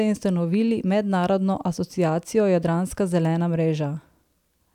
in ustanovili mednarodno asociacijo Jadranska zelena mreža.